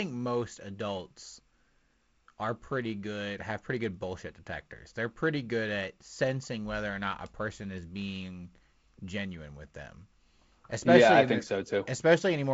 think most adults are pretty good have pretty good bullshit detectors they're pretty good at sensing whether or not a person is being genuine with them especially yeah, I think the, so too. Especially anymore